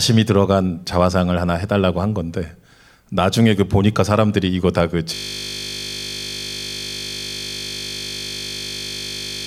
야심이 들어간 자화상을 하나 해달라고 한 건데 나중에 그 보니까 사람들이 이거 다그 같더라고요.